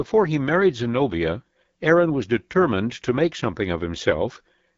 before he married Zenobia, Aaron was determined to make something of himself